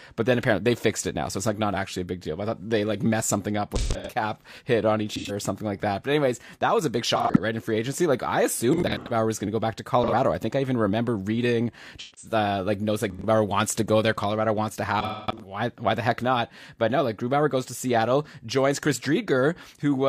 But then apparently they fixed it now, so it's like not actually a big deal. But I thought they like messed something up with the cap hit on each year or something like that. But anyways, that was a big shocker, right? In free agency, like I assumed that Grubauer was going to go back to Colorado. I think I even remember reading just like notes that Grubauer wants to go there, Colorado wants to have him. Like, so I'm like why why the heck not? But no, like Grubauer goes to Seattle, joins Chris Driedger, who